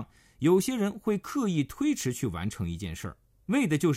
有些人会刻意推迟去完成一件事儿，为的就是